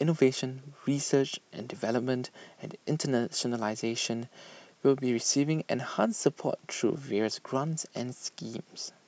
innovation research and development and internationalisation will be receiving enhanced support through various grants and schemes